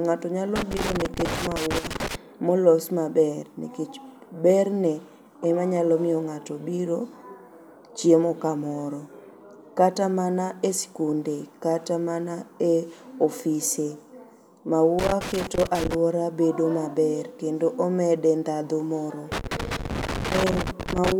ng'ato nyalo biro nekech maua molos maber nikech berne emanyalomiyo ng'ato biro chiemo kamoro kata mana e skunde kata mana ofise. Maua keto aluora bedo maber kendo omede ndhadhu moro. Ei maua